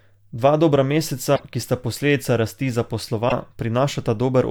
Dva dobra meseca, ki sta posledica rasti zaposlovanja, prinašata dober